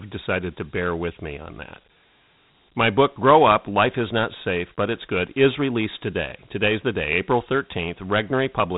decided to bear with me on that. My book, Grow Up Life is Not Safe, but It's Good, is released today. Today's the day, April 13th. Regnery Publishing